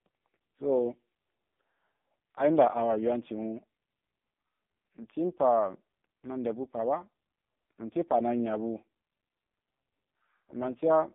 so a yin da arayuwa ci hun, mcim pa na nde bu pa ba, mci pa na nya bu, u mbyam ci’a